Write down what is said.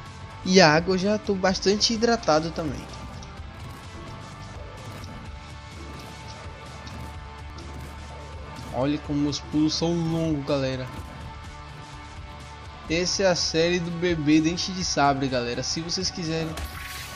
E a água eu já estou bastante hidratado também. Olha como meus pulos são longos, galera. Essa é a série do bebê dente de sabre, galera. Se vocês quiserem